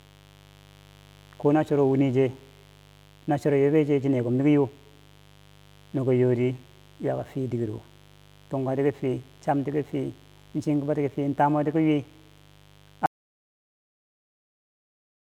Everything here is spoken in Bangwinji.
kona choro wine che na choro yobe che chii nekom di ko yo no kom yori yakom fii dikero tungka di ki fii, cham di ki fii chinkafar i ki fii. taamari ki ywi